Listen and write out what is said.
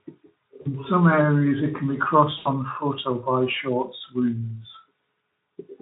In some areas it can be crossed on foot, or by short swims.